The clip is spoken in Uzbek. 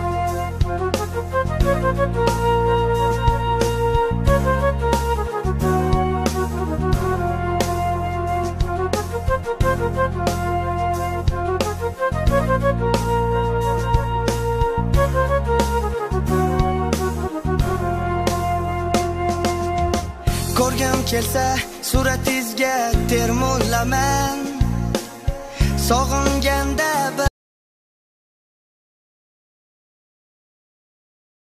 ko'rgim kelsa suratingizga termullaman sog'inganda bir